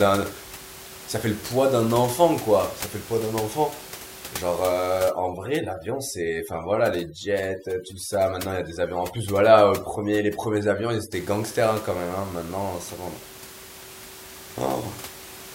d'un- Ça fait le poids d'un enfant, quoi. Ça fait le poids d'un enfant. Genre, euh, en vrai, l'avion, c'est. Enfin, voilà, les jets, euh, tout ça. Maintenant, il y a des avions. En plus, voilà, euh, premier, les premiers avions, ils étaient gangsters, hein, quand même. hein. Maintenant, ça va. non. Oh,